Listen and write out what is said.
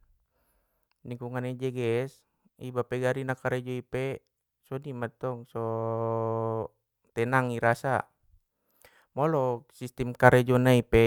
lingkungan nai jeges ibape na karejoi pe songoni mattong tenang i rasa, molo sistim karejo nai pe